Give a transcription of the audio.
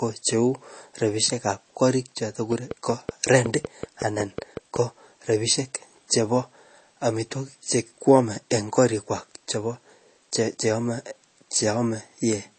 ko cheu rabisiek ap korik chotok ko rent anan ko rabisiek chebo amwitogik che kikwame eng korik kwak chebo che ame-che ame ye